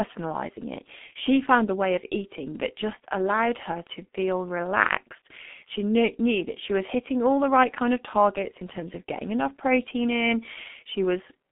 personalizing it, she found a way of eating that just allowed her to feel relaxed. She knew, knew that she was hitting all the right kind of targets in terms of getting enough protein in she was